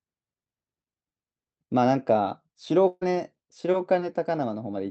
まあなんか、白金、白金高輪の方まで行